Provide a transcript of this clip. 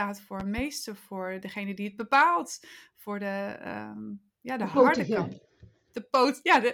staat voor meester, voor degene die het bepaalt, voor de, ehm, ja, de harde kant de, poot, ja, de